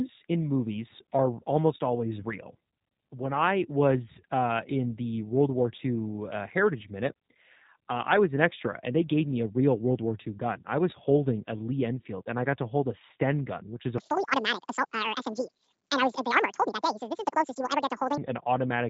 in movies are almost always real when I was uh, in the World War II uh, Heritage Minute, uh, I was an extra, and they gave me a real World War II gun. I was holding a Lee Enfield, and I got to hold a Sten gun, which is a fully automatic assault uh, or SMG. And I was uh, the armorer told me that day. He says this is the closest you will ever get to holding an automatic